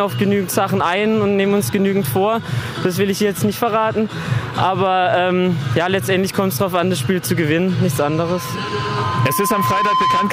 auf genügend Sachen ein und nehmen uns genügend vor. Das will ich jetzt nicht verraten. Aber ähm, ja, letztendlich kommt es darauf an, das Spiel zu gewinnen, nichts anderes. Es ist am Freitag bekannt